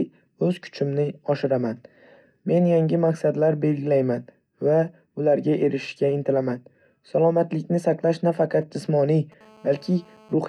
o'z kuchimni oshiraman. Men yangi maqsadlar belgilayman va ularga erishishga intilaman. Salomatlikni saqlash nafaqat jismoniy, balki ruhiy